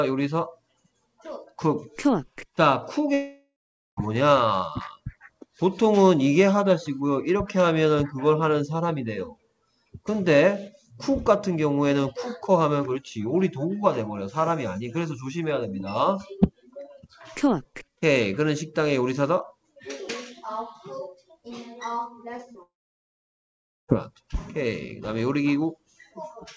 요리사 쿡. 쿡. 자, 쿡의 뭐냐? 보통은 이게 하다시고요. 이렇게 하면은 그걸 하는 사람이 돼요. 근데 쿡 같은 경우에는 쿠커 하면 그렇지. 요리 도구가 돼버려. 사람이 아니. 그래서 조심해야 됩니다. 쿡. 오케이. 그런식당에 요리사다? restaurant. 오케이. 그 다음에 요리기구?